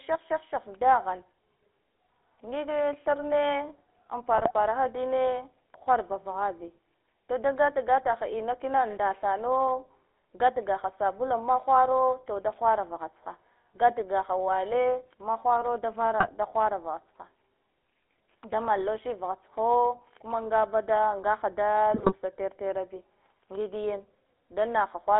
sheh sheh sheh dahen ngige tharne an para paraha dine hwarba vaha bi, to da gata gata ha kina adatha no gatgaha sabula mahwara to da hwara vaha tsha gatga ha wale mahwaro da hwara vaha tsha, da man laushi vaha tsha kuma ngaha da lusa ter tera bi ngig yane da naha hwara